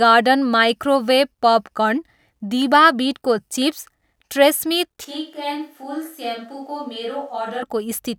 garden microwave popcorn, दिभा बिटको chips, TRESemme thick and full स्याम्पूको मेरो अर्डरको स्थिति